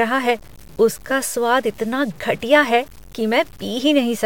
रहा है उसका स्वाद इतना घटिया है कि मैं पी ही नहीं